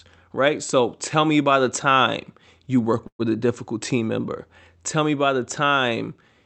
right? So tell me by the time you work a difficult team member. Tell me by the time